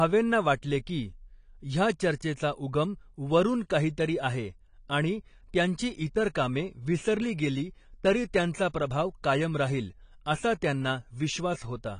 भावेंना वाटले की, ह्या चर्चेचा उगम वरून काहीतरी आहे आणि त्यांची इतर कामे विसरली गेली तरी त्यांचा प्रभाव कायम राहील असा त्यांना विश्वास होता.